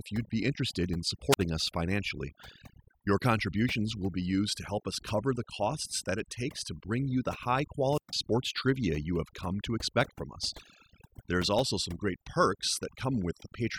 if you'd be interested in supporting us financially. Your contributions will be used to help us cover the costs that it takes to bring you the high quality sports trivia you have come to expect from us. There's also some great perks that come with the Patreon